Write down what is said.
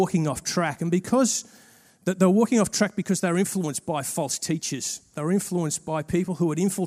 walking off track. And because they're walking off track because they're influenced by false teachers, they're influenced by people who had